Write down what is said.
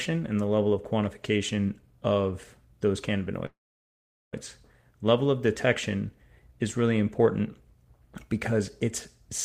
and the level of quantification of those cannabinoids level of detection is really important because it